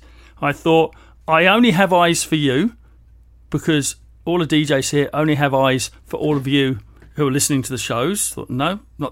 I thought, I only have eyes for you because all the DJs here only have eyes for all of you who are listening to the shows. Thought, no, not